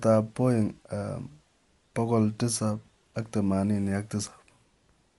ap 'Boeing 787